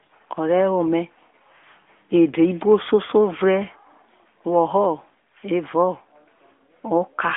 ke ore wo me ede ibro so so ore woho evao oka